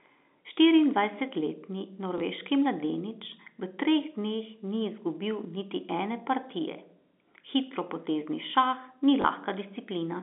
Štiriindvajsetletni norveški mladenič v treh dneh ni izgubil niti ene partije: 'Hitropotezni šah ni lahka disciplina.